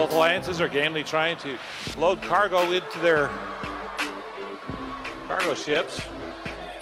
Both alliances are gamely trying to load cargo into their cargo ships.